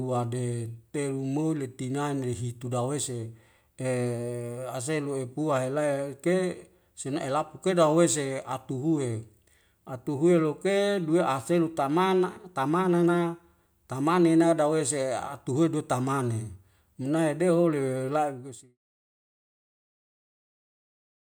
lua de telu muli tinaene hitu dawese e aselu e pua elae'e ke sinai elapuk ke dahuwese atuhue atuhue loke duwei aselu tamana tamanana tamanena dawese atuhi de tamane munai deu holi lae gusi tanea ha'ila'i tawesi